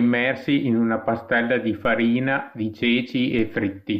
immersi in una pastella di farina di ceci e fritti.